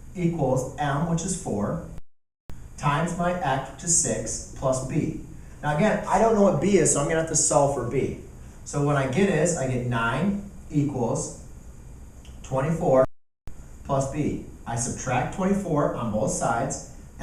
equals m, which is 4, times my x, to 6, plus b. Now again, I don't know what b is, so I'm going to have to solve for b. So what I get is, I get 9 equals 24 plus b. I subtract 24 on both sides,